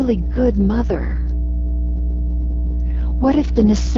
good mother? What if the